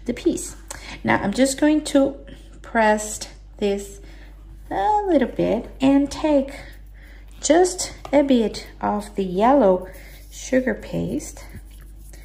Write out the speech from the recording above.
the piece. Now I'm just going to press this a little bit and take just a bit of the yellow sugar paste,